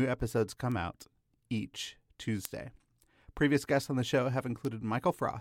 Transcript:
episodes come out each Tuesday. Previous guests on the show have included Michael Frost,